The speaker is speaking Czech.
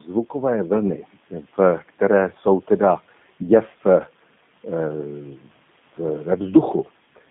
zvukové vlny, v které jsou teda jev eh, ve vzduchu,